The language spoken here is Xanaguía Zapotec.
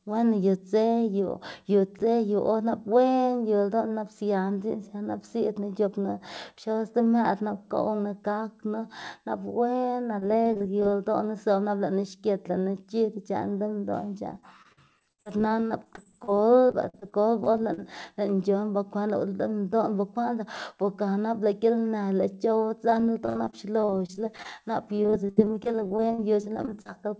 weno yu dze yu dze yu or nap wen yu ldoꞌma nap sianá dziꞌn sianá nap ziꞌdnu ic̲h̲opnu pxoz demëꞌdná nap gownu gaknu nap wen alegre yu ldoꞌnu zobnu nap lëꞌnu xgit lëꞌnu c̲h̲idz ic̲h̲ënu deminndoꞌná ic̲h̲ënu per nana nap tigolba tigolba or lëꞌná lëꞌná c̲h̲on ba kwend o lëꞌ deminndoꞌná bukwaꞌn dzak bo ga nap lëꞌ gilnë lëꞌ c̲h̲ow dzën ldoná nap xloxla nap yudac̲h̲ema gilwen yuc̲h̲e nap lëꞌma dzakla